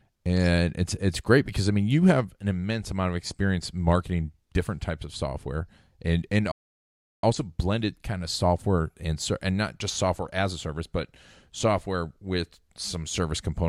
and it's it's great because I mean you have an immense amount of experience marketing different types of software and and also blended kind of software and and not just software as a service but software with some service components